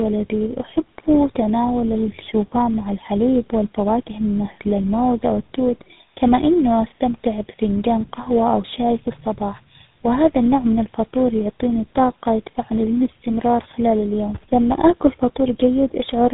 ولذيذ أحب تناول -ال -الشوفان مع الحليب ،والفواكه مثل-ال- الموز، أو التوت، كما إنه استمتع بفنجان قهوة أو شاي في الصباح، وهذا النوع من الفطور يعطيني طاقة يدفعني للاستمرار خلال اليوم ، لما آكل فطور جيد أشعر